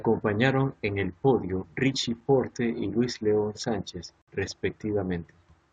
acompañaron en el podio Richie Porte y Luis León Sánchez, respectivamente.